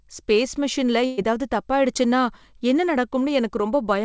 space மெஷின்ல ஏதாவது தப்பாயிடுச்சுன்னா என்ன நடக்கும்னு எனக்கு ரொம்ப